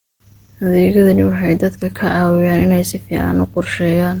Adeegyadani waxay dadka ka caawiyaan inay si fiican u qorsheeyaan.